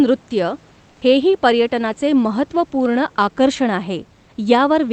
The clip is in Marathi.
नृत्य हेही पर्यटनाचे महत्त्वपूर्ण आकर्षण आहे, यावर